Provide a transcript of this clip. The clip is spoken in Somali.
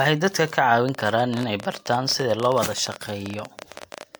Waxay dadka ka caawin karaan inay bartaan sida loo wada shaqeeyo.